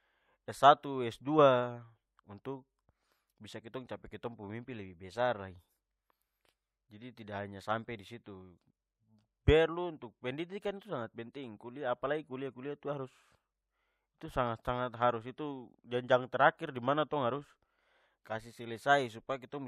s1, s2 untuk ketong capai ketong pu mimpi lebih besar lagi. Jadi, tidak hanya sampai disitu. Perlu untuk pendidikan itu sangat penting. Kuliah apalagi kuliah, kuliah itu harus! Itu sangat-sangat harus. Itu jenjang terakhir dimana tong harus kasih selesai supaya ketong